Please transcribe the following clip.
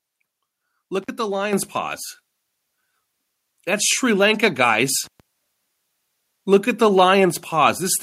Look at the lion's paws. That's Sri Lanka, guys. Look at the lion's paws. This